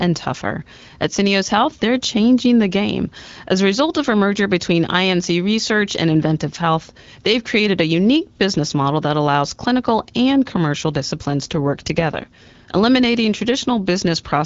and tougher. At Syneos Health, they're changing the game. As a result of a merger between INC Research and inVentiv Health, they've created a unique business model that allows clinical and commercial disciplines to work together, eliminating traditional business process